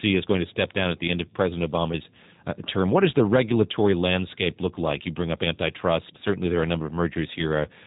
is going to step down at the end of President Obama's uh, term. What does the regulatory landscape look like? You bring up antitrust. Certainly, there are a number of mergers here